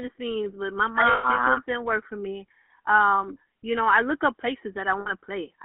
the scenes, but my mom, mom. she puts in work for me. Um, you know, I look up places that I want to play.